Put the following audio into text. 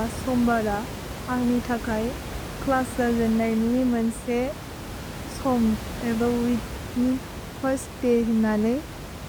Sombre अन्ग्नि तकै class जेन् नैनु नि मेन्से सोम् एब विक्नि फिर्स्त् दे हन लेइ।